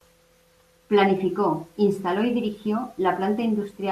Planificó, instaló y dirigió la planta industrial